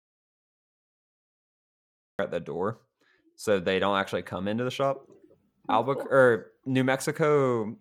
like at the door, so they don't actually come into the shop. Oh, Albuquerque or New Mexico,